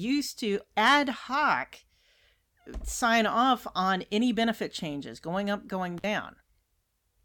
used to ad hoc sign off on any benefit changes going up, going down.